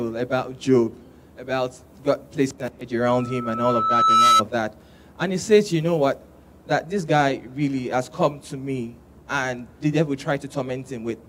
about Job about God placed an edge around him and all of that and all of that. And he says, you know what, that this guy really has come to me and the devil tried to torment him with